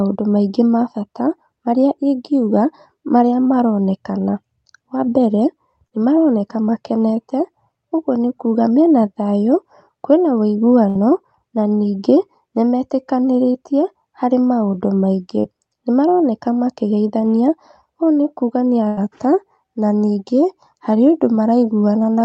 maũndũ maĩngĩ ma bata marĩa ingiuga marĩa maronekana. Wambere nĩ maroneka makenete. Ũguo nĩ kuga mena thayũ, kwĩna uiguano, na ningĩ nĩmetĩkĩranĩtie harĩ maũndũ maingĩ. Nĩ maroneka makĩgeithania. Ũũ nĩ kuga nĩ arata na ningĩ, harĩ ũndũ maraiguana